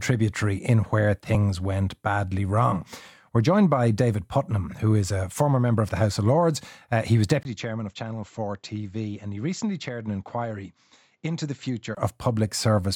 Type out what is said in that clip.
contributory in where things went badly wrong. Mm. We're joined by David Puttnam, who is a former member of the House of Lords. Uh, he was deputy chairman of Channel 4 TV, and he recently chaired an inquiry into the future of public service